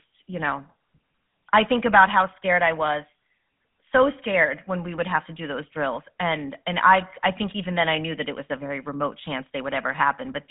you know i think about how scared i was so scared when we would have to do those drills and and i i think even then i knew that it was a very remote chance they would ever happen but